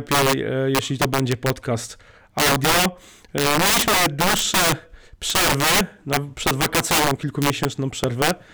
lepiej, e, jeśli to będzie podcast audio. E, mieliśmy dłuższe przerwy, na, przedwakacyjną kilkumiesięczną przerwę